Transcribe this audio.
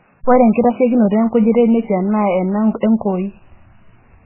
Ore enkitasheikinoto enkujita enepia naa ena enkoii;